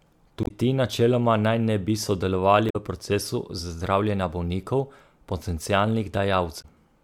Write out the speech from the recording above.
ti načeloma naj ne bi sodelovali v procesu zdravljenja bolnikov, potencialnih dajalcev.